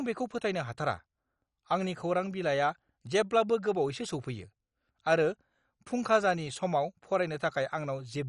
बेखौ फोथायनो हाथारा! आंनि खौरां बिलाइआ जेब्लाबो गोबावैसो सौफैयो, आरो फुंखाजानि समाव फरायनो थाखाय आंनाव